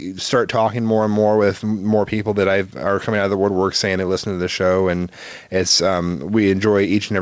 start talking more and more with more people that I've are coming out of the woodwork saying they listen to the show, and it's um, we enjoy each and